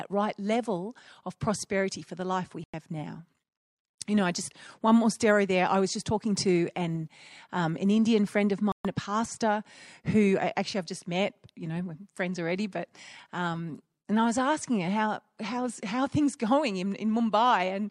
right level of prosperity for the life we have now. You know, I just, one more story there. I was just talking to an, um, an Indian friend of mine, a pastor who actually I've just met, you know, we're friends already, but um, and I was asking her how how's how things going in, in Mumbai and